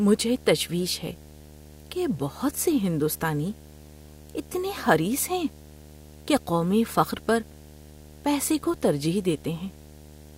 مجھے تشویش ہے کہ بہت سے ہندوستانی اتنے حریص ہیں کہ قومی فخر پر پیسے کو ترجیح دیتے ہیں